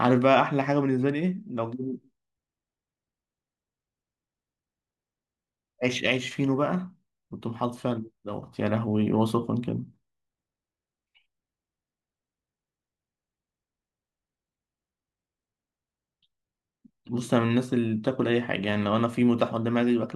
عارف بقى احلى حاجه بالنسبه لي ايه لو عيش عيش فينو بقى وتقوم حاطط فيها البيض دوت يا لهوي وصفا كده بص انا من الناس اللي بتاكل اي حاجه يعني لو انا في متاح قدامي عايز اجيب اكل